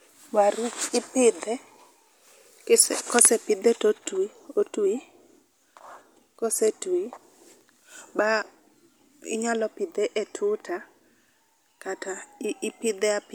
Waru ipidhe, kosepidhe to otwi. Kosetwi ba inyalo pidhe e tuta kata ipidhe